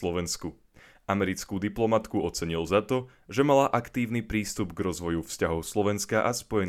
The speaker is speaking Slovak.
Slovensku. Americkú diplomatku ocenil za to, že mala aktívny prístup k rozvoju vzťahov Slovenska a Spojených